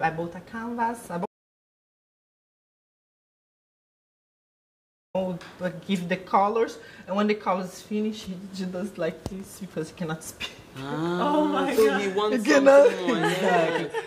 I bought a canvas I bought know like give the colors and when the colors finish he just does like this because he cannot speak Ah, oh my so god. he wants you know? More,